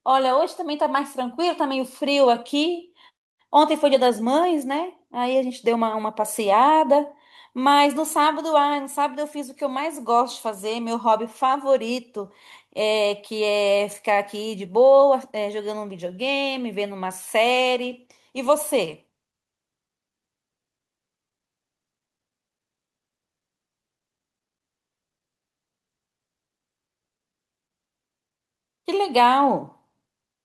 olha, hoje também tá mais tranquilo, tá meio frio aqui. Ontem foi Dia das Mães, né? Aí a gente deu uma, uma passeada. Mas no sábado, ai, no sábado eu fiz o que eu mais gosto de fazer, meu hobby favorito, é, que é ficar aqui de boa, é, jogando um videogame, vendo uma série. E você? Que legal!